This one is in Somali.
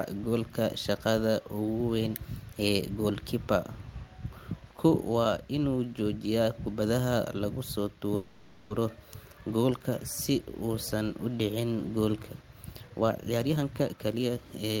goolka. Shaqada ugu weyn ee goalkeeper-ku waa inuu joojiyo kubbadaha lagu soo tuuro goolka si uusan u dhicin gool. Waa ciyaaryahanka kaliya ee